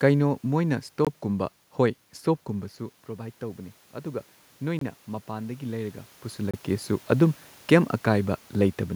ꯀꯩꯅꯣ ꯃꯣꯏꯅ ꯁ꯭ꯇꯣꯕꯀꯨꯝꯕ ꯍꯣꯏ ꯁ꯭ꯇꯣꯕꯀꯨꯝꯕꯁꯨ ꯄ꯭ꯔꯣꯚꯥꯢꯗ ꯇꯧꯕꯅꯦ ꯑꯗꯨꯒ ꯅꯣꯏꯅ ꯃꯄꯥꯟꯗꯒꯤ ꯂꯩꯔꯒ ꯄꯨꯁꯜꯂꯛꯀꯦꯁꯨ ꯑꯗꯨꯝ ꯀꯩꯝ ꯑꯀꯥꯏꯕ ꯂꯩꯇꯕꯅꯦ